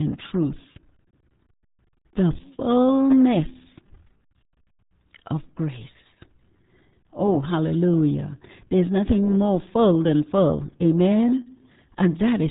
and truth the fullness of grace. Oh, hallelujah. There's nothing more full than full. Amen. And that is